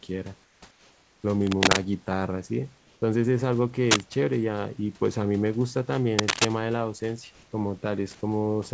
quiera. Lo mismo una guitarra, ¿sí? Entonces es algo que es chévere ya. Y pues a mí me gusta también el tema de la docencia como tal. Es como